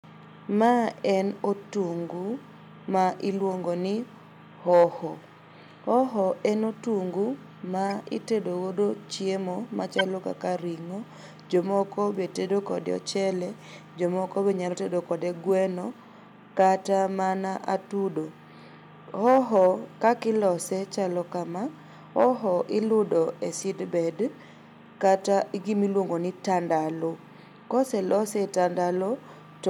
Ma en otungu ma iluongoni hoho. Hoho en otungu ma itedo godo chiemo machalo kaka ring'o. Jomoko be tedo kode ochele. Jomoko be nyalo tedo kode gweno kata mana atudo. Hoho kakilose chalo kama, hoho iludo e seed bed kata gimiluongoni tandalo. Koselose e tandalo